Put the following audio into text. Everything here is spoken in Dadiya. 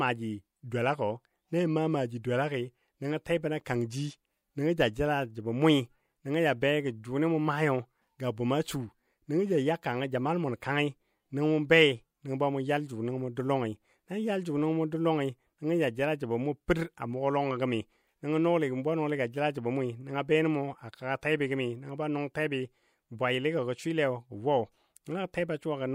maaji dwalagɔ na yɔn maa maaji dwalagi nəngɔ tɛbɔ nə kan jin nəngɔ ja jəla jəbɔ mʊi nəngo ja be gə jʊnɨ mʊ maayo ga bʊmasu nəngɔ ja ya kangɔ ja mal mʊn kangi nəngɔ mʊ bei nəngɔ mʊ yal jʊ nəngo mʊ dou lɔngi nan yal jʊ nəngɔ mʊ dou lɔngi, nəngɔ ja jəla jəbɔ mɔ per a mʊgɔ lɔngɔ gəmi nəngɔ nɔɔli bwenɔligɔ jəla jəbɔ mʊi nəngɔ benən mɔ a kəgga tɛbə gəmi nəngo ba nʊng tɛbi, gɔ bwayili gɔ gə swɨle wo nəngo tɛba suwa gɔ